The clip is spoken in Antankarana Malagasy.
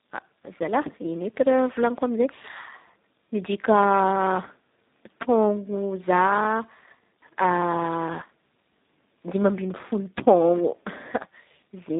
Zalahy ino eky raha volan̈iko amizay, midika taôn̈o za dimy amby folo taôn̈o